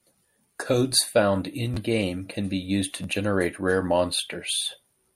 Codes found in-game can be used to generate rare monsters.